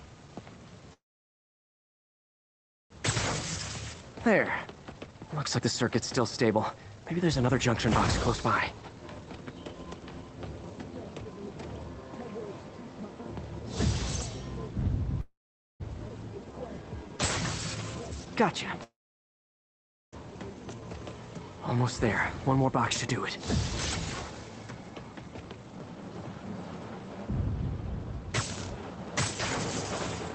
There. Looks like the circuit's still stable. Maybe there's another junction box close by. Gotcha. Almost there. One more box should do it.